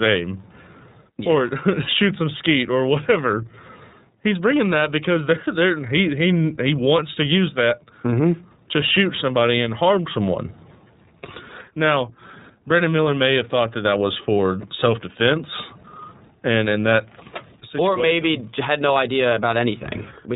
aim yeah. or shoot some skeet or whatever. He's bringing that because they're, they're, he, he, he wants to use that mm-hmm. to shoot somebody and harm someone. Now, Brandon Miller may have thought that that was for self defense, and in that, situation. or maybe had no idea about anything, which